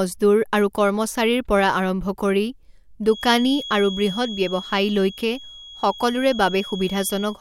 মজদুৰ আৰু কৰ্মচাৰীৰ পৰা আৰম্ভ কৰি দোকানী আৰু বূহৎ ব্যৱসায়ীলৈকে সকলোৰে বাবে সুবিধাজনক